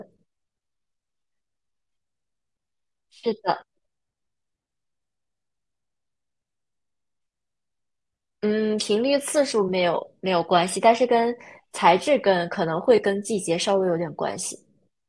是的，嗯，频率次数没有没有关系，但是跟材质跟可能会跟季节稍微有点关系。